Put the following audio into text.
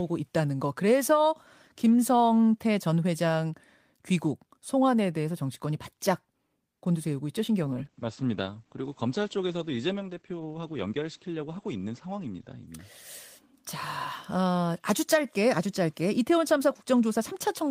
있다는 거. 그래서 김성태 전 회장 귀국 송환에 대해서 정치권이 바짝 곤두세우고 있죠 신경을. 맞습니다. 그리고 검찰 쪽에서도 이재명 대표하고 연결시키려고 하고 있는 상황입니다 이미. 자, 어, 아주 짧게 아주 짧게 이태원 참사 국정조사 3차